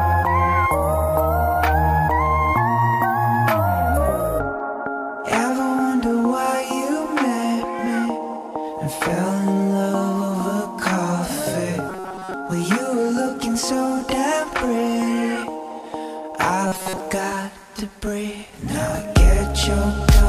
to breathe Now I get choked